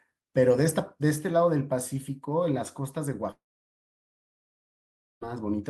Pero de esta, de este lado del Pacífico, en las costas de más bonitas